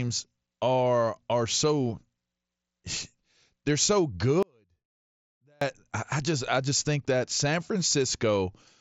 are are so they're so good that I just I just think that San Francisco